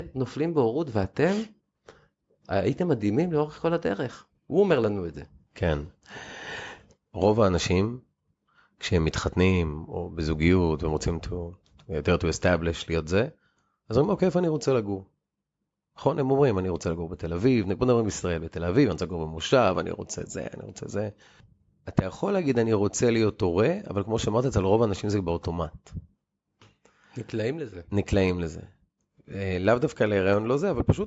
נופלים בהורות ואתם הייתם מדהימים לאורך כל הדרך. הוא אומר לנו את זה. כן. רוב האנשים, כשהם מתחתנים, או בזוגיות, והם רוצים to, יותר to establish להיות זה, אז אומרים, אוקיי, איפה אני רוצה לגור? נכון, הם אומרים, אני רוצה לגור בתל אביב, בוא נדבר עם ישראל בתל אביב, אני רוצה לגור במושב, אני רוצה זה, אני רוצה זה. אתה יכול להגיד, אני רוצה להיות הורה, אבל כמו שאמרת, אצל רוב האנשים זה באוטומט. נקלעים לזה. נקלעים לזה. אה, לאו דווקא להיריון לא זה, אבל פשוט,